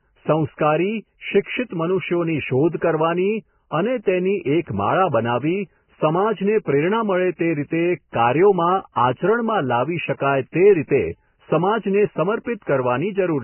સંસ્કારી, શિક્ષિત મનુષ્યોની શોધ કરવાની, અને તેની એક માળા બનાવી, સમાજને પ્રેરણા મળે તે રીતે તે કાર્યોમાં, આચરણમાં લાવી શકાય તે રીતે, સમાજને સર્મિપત કરવાની જરૂર